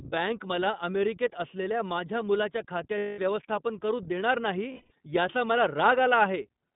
Bank मला अमेरिकेत असलेल्या माझ्या मुलाच्या खात्याचे व्यवस्थापन करू देणार नाही, याचा मला राग आला आहे.